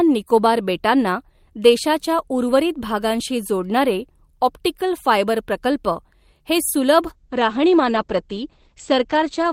निकोबार बेटांना देशाच्या उर्वरित भागांशी जोडणारे ऑप्टिकल फायबर प्रकल्प हे सुलभ राहणीमानाप्रती सरकारच्या